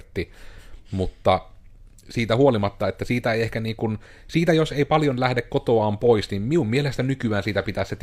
Mutta siitä huolimatta, että siitä ei ehkä niin kuin, siitä jos ei paljon lähde kotoaan pois, niin minun mielestä nykyään siitä pitää se